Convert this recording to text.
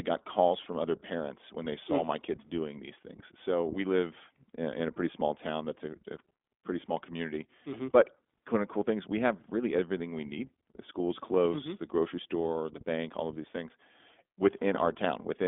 got calls from other parents when they saw mm. my kids doing these things. So we live in a pretty small town that's a, a pretty small community. Mm-hmm. But one of cool things, we have really everything we need. The school's close, mm-hmm. the grocery store, the bank, all of these things within our town, within